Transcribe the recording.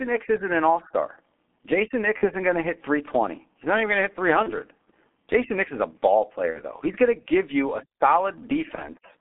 Nix isn't an all star. Jayson Nix isn't going to hit 320. He's not even going to hit 300. Jayson Nix is a ball player, though. He's going to give you a solid defense,